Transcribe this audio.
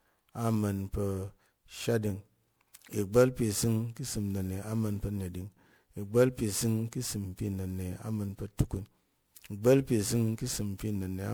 ama̱n pa̱ shatɗing, igba̱l pi zəng ki isəm na̱nne ama̱n pa̱ neɗing, igba̱l pi zəng ki isəm pi na̱nne ama̱n pa̱ tukun, igba̱l pi zəng ki isəm pi na̱nne